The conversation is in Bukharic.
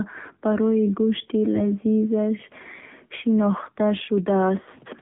барои гӯшти лазизаш шинохта шудааст.